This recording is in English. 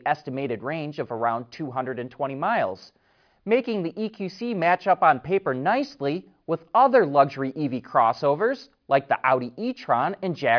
estimated range of around 220 miles making the EQC match up on paper nicely with other luxury EV crossovers like the Audi e-tron and